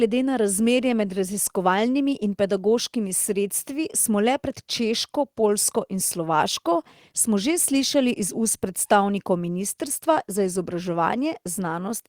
glede na razmerje med raziskovalnimi in pedagoškimi sredstvi smo le pred Češko, Poljsko in Slovaško, smo že slišali iz ust predstavnikov ministrstva za izobraževanje, znanost